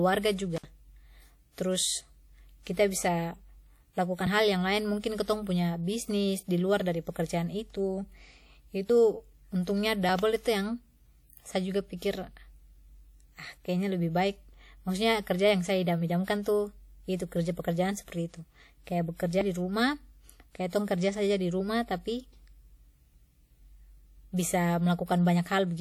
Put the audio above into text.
keluarga juga. Trus, kita bisa lakukan hal yang lain mungkin kitong punya bisnis di luar dari pekerjaan itu, itu untungnya double itu yang sa juga pikir, kayanya lebih baik maksudnya kerja yang sa ida idamkan itu, itu kerja pekerjaan seperti itu kaya bekerja di rumah kaya tong kerja saja di rumah tapi, bisa melakukan banyak hal